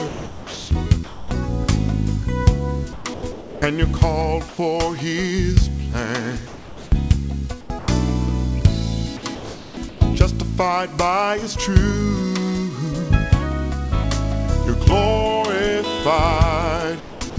works. And you're called for his plan. Justified by his truth, you're glorified.